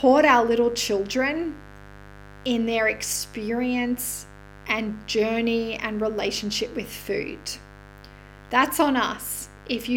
our little children in their experience and journey and relationship with food. That's on us. If you